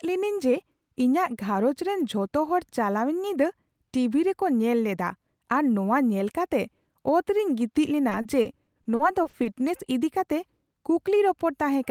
ᱞᱤᱱᱟᱹᱧ ᱡᱮ ᱤᱧᱟᱹᱜ ᱜᱷᱟᱨᱚᱸᱡᱽ ᱨᱮᱱ ᱡᱚᱛᱚ ᱦᱚᱲ ᱪᱟᱞᱟᱣᱮᱱ ᱧᱤᱫᱟᱹ ᱴᱤᱵᱷᱤ ᱨᱮᱠᱚ ᱧᱮᱞ ᱞᱮᱫᱟ ᱟᱨ ᱱᱚᱶᱟ ᱧᱮᱞ ᱠᱟᱛᱮ ᱚᱛᱨᱮᱧ ᱜᱤᱛᱤᱡ ᱞᱮᱱᱟ ᱡᱮ ᱱᱚᱶᱟ ᱫᱚ ᱯᱷᱤᱴᱱᱮᱥ ᱤᱫᱤ ᱠᱟᱛᱮ ᱠᱩᱠᱞᱤ ᱨᱚᱯᱚᱲ ᱛᱟᱦᱮᱸ